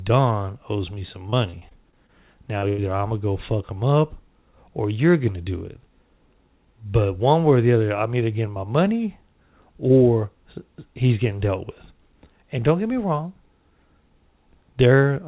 Don owes me some money. Now either I'm going to go fuck him up or you're going to do it." But one way or the other, I'm either getting my money or he's getting dealt with. And don't get me wrong, there